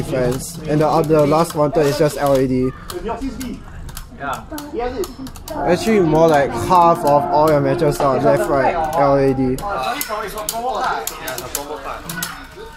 defense, and the other last one-third is just LED. Actually, more like half of all your matches are left right LED.